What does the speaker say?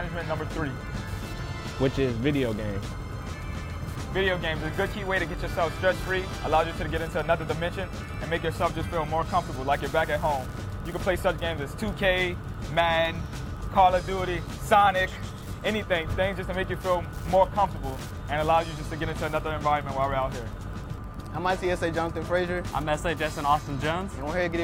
management number three which is video games video games is a good key way to get yourself stress-free allows you to get into another dimension and make yourself just feel more comfortable like you're back at home you can play such games as 2k madden call of duty sonic anything, things just to make you feel more comfortable and allow you just to get into another environment while we're out here. I'm ITSA Jonathan Frazier. I'm SA Justin Austin Jones. And we're here to get